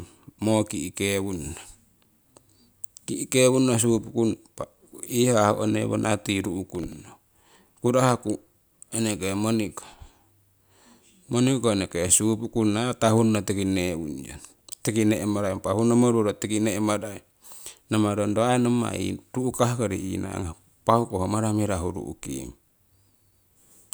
moo ki'kewunno ki'kewunno suupukunno impa ihhaa hohneewunno tii ru'kunno kurahku eneke moniko, monikoko eneke supukunno atahunno tiki neewunyong tiki nehmarai honnomoruro tiki nehmaria namarong ro ai nommai ruuhkahkori eenahkangh pauko ho mara mirahu ru'king,